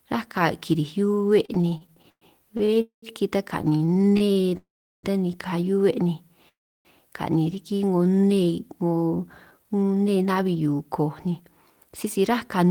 si ráj kirij hiu'be' ni, bé riki ta kanin nne kahiu 'be' kani riki 'ngo nne 'ngo nne na'bbi hiu kooj ni, sisi rá ka